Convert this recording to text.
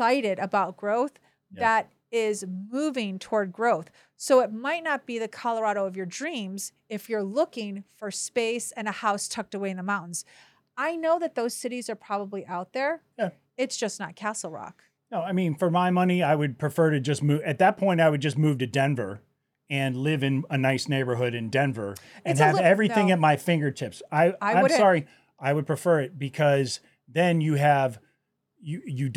about growth, yeah. that is moving toward growth. So it might not be the Colorado of your dreams if you're looking for space and a house tucked away in the mountains. I know that those cities are probably out there. Yeah. It's just not Castle Rock. No, I mean, for my money, I would prefer to just move. At that point, I would just move to Denver and live in a nice neighborhood in Denver and it's have little, everything no. at my fingertips. I, I am sorry, I would prefer it because then you have you you